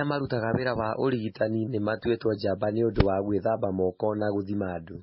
marutaga wĩra wa ũrigitani nĩ matuĩtwo njamba nĩ ũndũ wa gwĩthamba moko na gũthima andũ.